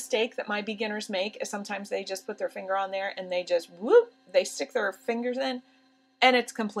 mistake that my beginners make is sometimes they just put their finger on there and they just whoop, they stick their fingers in and it's completely